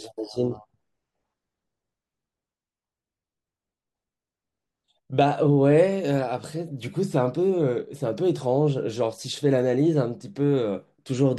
j'imagine. Bah ouais, euh, après, du coup, c'est un peu, euh, c'est un peu étrange. Genre, si je fais l'analyse un petit peu, euh, toujours